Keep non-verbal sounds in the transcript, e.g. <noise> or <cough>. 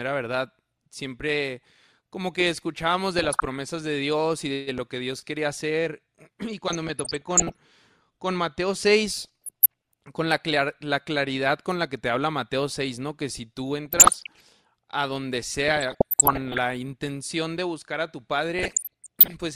mera verdad. Siempre como que escuchábamos de las promesas de Dios y de lo que Dios quería hacer. <clears throat> Y cuando me topé con, con Mateo 6, con la, la claridad con la que te habla Mateo 6, ¿no? Que si tú entras a donde sea con la intención de buscar a tu padre, <clears throat> pues